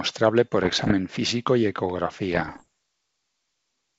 demostrable por examen físico y ecografía.